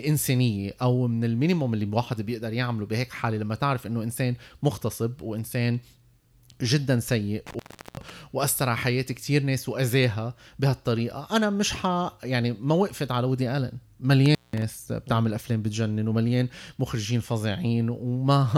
الانسانيه او من المينيموم اللي الواحد بيقدر يعمله بهيك حاله لما تعرف انه انسان مغتصب وانسان جدا سيء واثر على حياه كثير ناس واذاها بهالطريقه انا مش ح يعني ما وقفت على ودي الن مليان ناس بتعمل افلام بتجنن ومليان مخرجين فظيعين وما